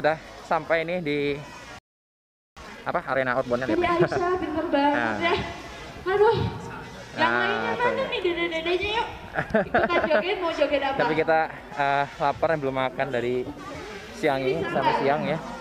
sudah sampai nih di apa arena outboundnya lihat iya, nih. Aisyah pinter banget ya. ya. Aduh. Yang nah, lainnya mana nih dada-dadanya yuk. Kita joget mau joget apa? Tapi kita uh, lapar yang belum makan dari siang ini sampai siang ya